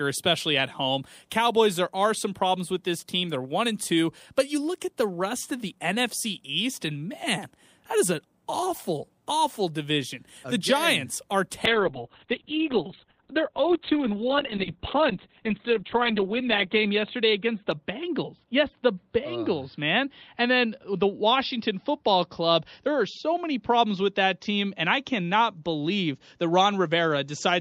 especially at home. Cowboys, there are some problems with this team. They're one and two, but you look at the rest of the NFC East, and man, that is an awful, awful division. Again. The Giants are terrible. The Eagles they're 0-2 and 1 and they punt instead of trying to win that game yesterday against the Bengals. Yes, the Bengals, uh. man. And then the Washington Football Club, there are so many problems with that team and I cannot believe that Ron Rivera decides